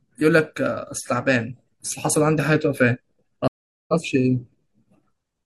يقول لك آه، اصل تعبان اصل حصل عندي حاجه وفاه اعرفش ايه